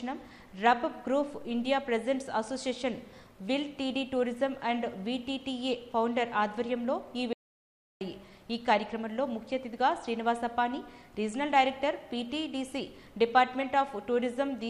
rub group India presents association విల్ TD tourism and VTTA founder ఆధ్వర్యంలో ఈ జరిగాయి ఈ కార్యక్రమంలో ముఖ్య అతిథిగా Srinivasapani regional director PTDC department of tourism